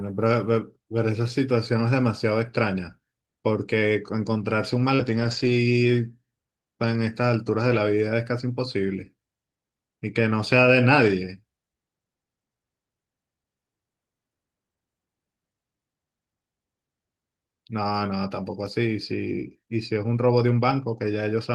pero, pero- pero esa situación es demasiado extraña, porque encontrarse un maletín así en estas alturas de la vida es casi imposible y que no sea de nadie. No, no, tampoco así. Si, y si es un robo de un banco, que ya ellos